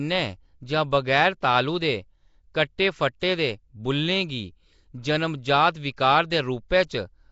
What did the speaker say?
कन्नै जां बगैर तालु दे कट्टे-फट्टे दे बु'ल्लें गी जनम-जात विकार दे रूपै च